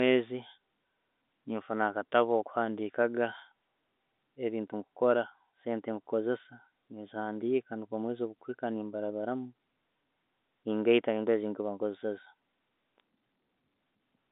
nenfuna akatabu wokuhandikaga ebintu nkora, nezihandika nukwo omwezi bwegukwika, nembarabaramu neigaita nendora zenkuba nkozeseize.